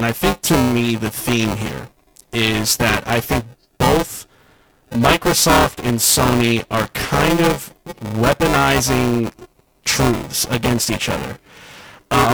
I think to me, the theme here is that I think both Microsoft and Sony are kind of weaponizing truths against each other. Um,